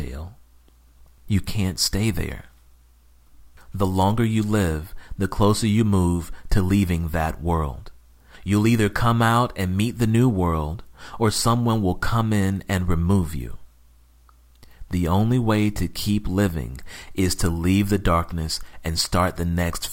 you can't stay there. The longer you live, the closer you move to leaving that world. You'll either come out and meet the new world, or someone will come in and remove you. The only way to keep living is to leave the darkness and start the next